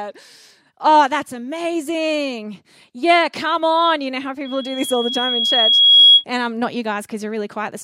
that? Oh, that's amazing. Yeah, come on. You know how people do this all the time in church. And I'm um, not you guys because you're really quiet this